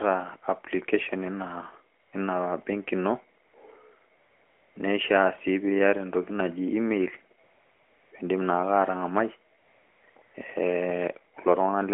application eina benki ino ,neishaa sii pee iyata entoki naji email ,pee iidim naake atangamai kulo tung'anak